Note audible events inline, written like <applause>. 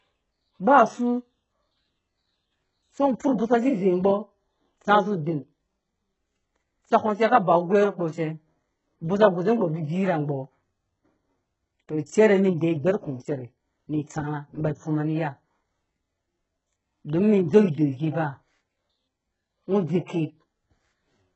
basu seingɔ <noise> furh bosa si zeigbɔ tsã zu dentsak ngɔ cɛ ka ba ugwɛ nu kpɔ cɛ bosa gusenbɔ bibirhawɔ tɔ cɛrɛ mɛm dɛɛ gbɛrkũ cɛrɛ ni tsãrhã ba fuma ni iya don